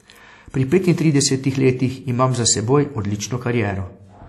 Pri petintridesetih letih imam za seboj odlično kariero.